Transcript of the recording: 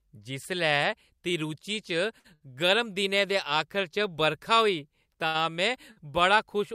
जिसलै तिरुचि च गर्म दिनै दे आखर च बरखा होई तां में बड़ा खुश